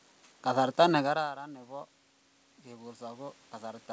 Kasarta ne karan nebo kekolso ko kasarta ab